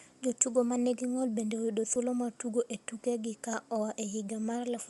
Jo tugo ma ni gi ngol bende oyudo thuolo mar tugo e tuke gi ka oa e higa mar